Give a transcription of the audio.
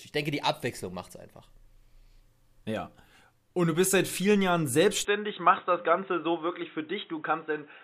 ich denke, die Abwechslung macht es einfach. Ja. Und du bist seit vielen Jahren selbstständig, machst das Ganze so wirklich für dich. Du kannst den